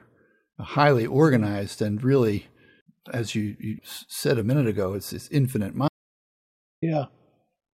highly organized and really, as you, you said a minute ago, it's this infinite mind. Yeah.